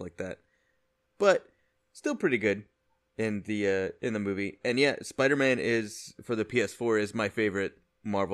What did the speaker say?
like that. But still pretty good in the uh, in the movie. And yeah, Spider Man is for the PS4 is my favorite Marvel